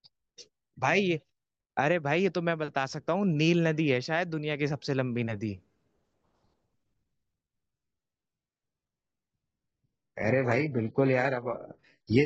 भाई ये अरे भाई ये तो मैं बता सकता हूँ नील नदी है शायद दुनिया की सबसे लंबी नदी अरे भाई बिल्कुल यार अब ये